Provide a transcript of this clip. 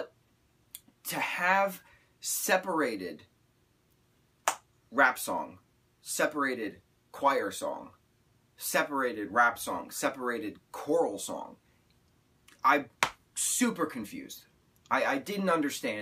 to have separated rap song, separated choir song, separated rap song, separated choral song, I'm super confused. I, I didn't understand